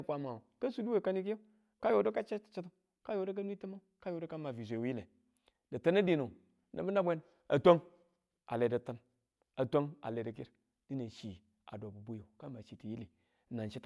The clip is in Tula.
kwamangu ka sudu we kani kiyu ka yodu ka chau chittu ka yodu ka nwe tamang ka yodu ka ma fiswe wuyile ditinu dinu nibu nabwe a twang a le diti̱n dine a twang ale diki̱r shi dine chi a dobu bwiyu nan chi tiyili nang chitta